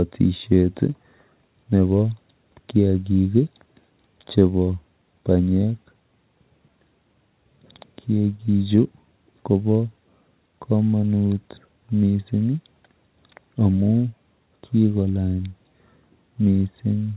kabatishet nepo kiakik chepo banyek. Kiakichu kopo komonut mising amu kikolany mising